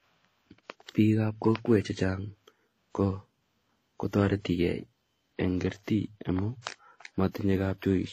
Biik ab kokwee che chang ko kotoretekei eng kertii emu motinye kapchoishe,